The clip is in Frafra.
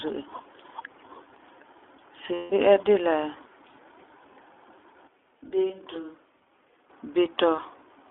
zo'e, si si'a de la: Bento, bitɔ,